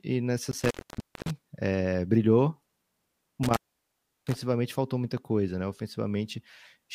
e nessa é, brilhou ofensivamente faltou muita coisa, né? Ofensivamente,